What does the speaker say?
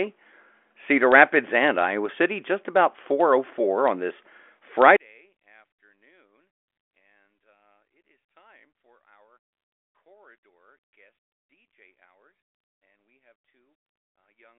Cedar Rapids and Iowa City, just about 4.04 on this Friday afternoon. And uh, it is time for our Corridor Guest DJ Hours. And we have two uh, young